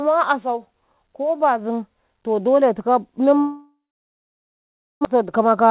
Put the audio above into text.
koma sau ko bazin menmandi baranka dikama